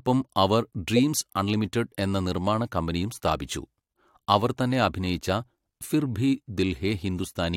അവർ 'Dreams Unlimited' എന്ന നിർമ്മാണ കമ്പനിയും സ്ഥാപിച്ചു. അവർ തന്നെ അഭിനയിച്ച 'ഫിർ ഭി ദിൽ ഹേ ഹിന്ദുസ്ഥാനി'